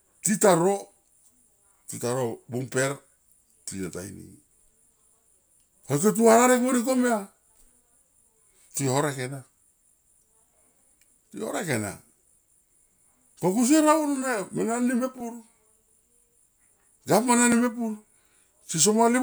tita ro tita ro bung per tikata inie ko ke tu va rarek mo di komia ti horek ena ko kusier aun ne mena ni mepur govman ani mepur sesmoa livu